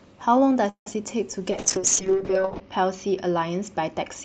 How Long Does IT Take to get to Cerebral Palsy Alliance By Taxi